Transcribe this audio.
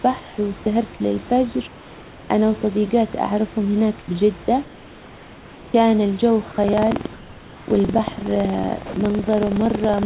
البحر وسهرت للفجر انا وصديجات اعرفهم هناك بجدة كان الجو خيال والبحرمنظره مرة